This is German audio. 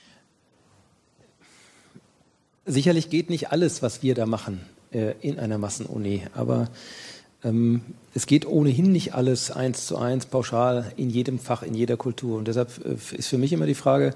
Sicherlich geht nicht alles, was wir da machen, äh, in einer Massenuni, aber ähm, es geht ohnehin nicht alles eins zu eins pauschal in jedem Fach, in jeder Kultur. Und deshalb äh, ist für mich immer die Frage,